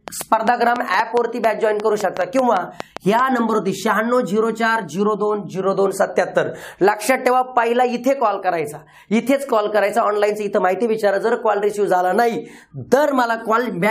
स्पर्धाग्राम ॲपवरती batch join करू शकता किंवा या नंबरवरती शहाण्णव झिरो चार झिरो दोन झिरो दोन सत्याहत्तर लक्षात ठेवा पहिला इथे कॉल करायचा इथेच कॉल करायचा ऑनलाईनचं इथं माहिती विचारा जर कॉल रिसिव्ह झाला नाही तर मला कॉल